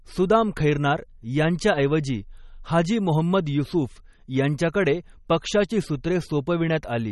सुदाम खैरनार यांच्याऐवजी हाजी मोहम्मद युसूफ यांच्याकडे पक्षाची सूत्रे सोपविण्यात आली.